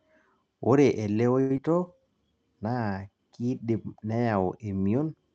ore ele oito naa kidim neyau emion